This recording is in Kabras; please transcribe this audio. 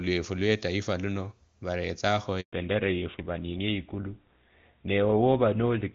lwefu iwe taifa luno varetsakho ependera yefu vaninie ikulu newe wowa noli